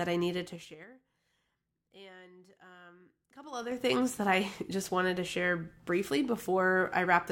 that I needed to share and um, a couple other things that I just wanted to share briefly before I wrap